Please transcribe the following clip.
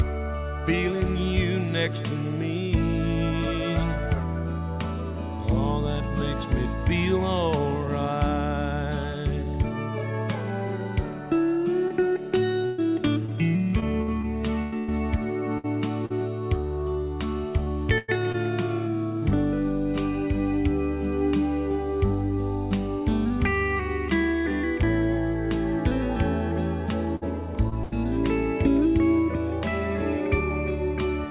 Feeling you next to me. Oh, that makes me feel all.